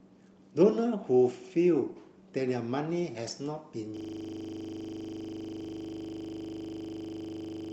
donor who feel that their money has not been